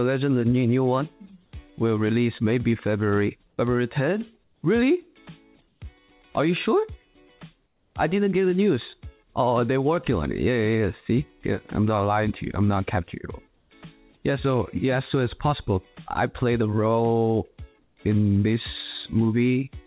Legend, the new new one, will release maybe February February 10. Really? Are you sure? I didn't get the news. Oh, they're working on it. Yeah, yeah, yeah. See? Yeah, I'm not lying to you. I'm not capturing you. Yeah, so yeah, so it's possible. I play the role in this movie